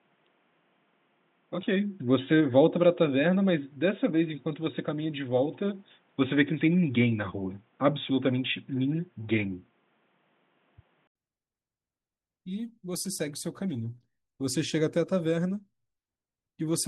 Ok. Você volta pra taverna, mas dessa vez, enquanto você caminha de volta, você vê que não tem ninguém na rua. Absolutamente ninguém. E você segue o seu caminho. Você chega até a taverna e você